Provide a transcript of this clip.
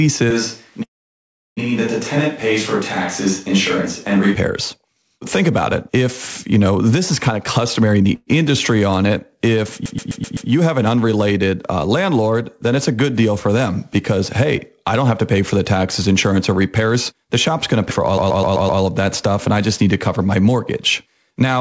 leases, meaning that the tenant pays for taxes, insurance, and repairs. Think about it. If, you know, this is kind of customary in the industry on it. If you have an unrelated uh, landlord, then it's a good deal for them because, hey, I don't have to pay for the taxes, insurance, or repairs. The shop's going to for all of that stuff, and I just need to cover my mortgage. Now,